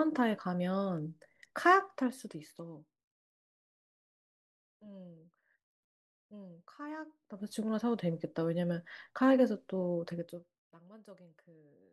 코란타에 가면 카약 탈 수도 있어. 응, 응, 카약 남자친구랑 타도 재밌겠다. 왜냐면 카약에서 또 되게 좀 낭만적인 그